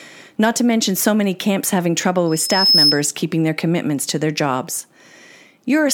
Not to mention so many camps having trouble with staff members keeping their commitments to their jobs. You're a